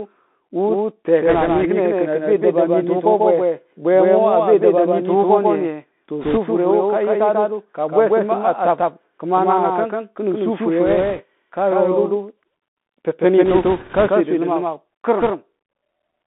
wu teki̱ne a ni ki̱ne a be a daban a ni ti wuko bwe, bwe mu a be daban a ni ti wuko ni ye to sufure wu ka yikadu ka bwesimu a tank ki̱mananki̱n ki̱nin sufure wuye kayodu ti̱ttinitu ka swedu limang ki̱rim